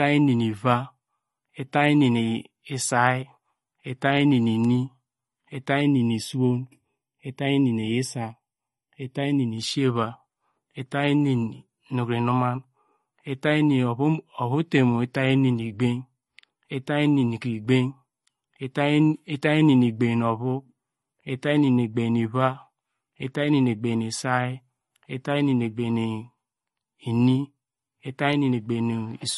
ini nu iva; itany ini nu say, itany ini nu ini, itany ini nu sliwon, itany nu yisa, itany ini nu siyeva, itany ini nu kro inuman itany ini, nu ovu ote mu itany nu egbany itany ini mu ebany, itany nu egbany ovu, itany nu egbany iva, itany nu egbany nu say, itany nu egbany nu ini; itany nu egbany